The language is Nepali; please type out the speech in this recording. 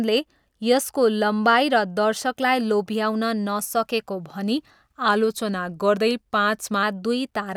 यसको लम्बाइ र दर्शकलाई लोभ्याउन नसकेको भनी आलोचना गर्दै पाँचमा दुई तारा